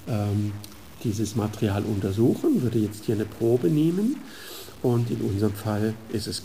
ähm, dieses Material untersuchen, würde jetzt hier eine Probe nehmen und in unserem Fall ist es